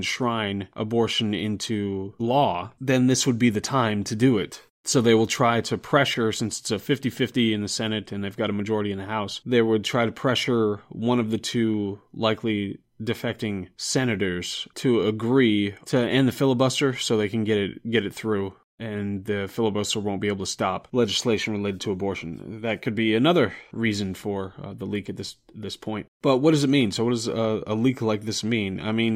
enshrine abortion into law, then this would be the time to do it. So they will try to pressure, since it's a 50 50 in the Senate and they've got a majority in the House, they would try to pressure one of the two likely defecting senators to agree to end the filibuster so they can get it get it through and the filibuster won't be able to stop legislation related to abortion. That could be another reason for uh, the leak at this this point. But what does it mean? So, what does a, a, leak like this mean? I mean,